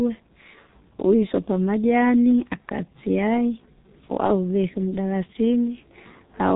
wisopa amajani akasyai, wauvike umdarasini, au